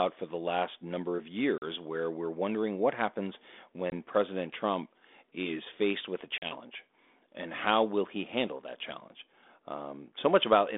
for the last number of years where we're wondering what happens when President Trump is faced with a challenge and how will he handle that challenge. Um, so much about